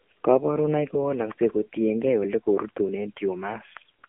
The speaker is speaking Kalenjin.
kaborunoik kowalaksei kotiengei olekorutunen tumors